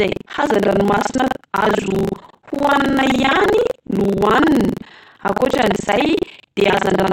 izay hazan-dranomasina azo hoanina ihany no hoanina, akotran'izay de hazan-dranomasina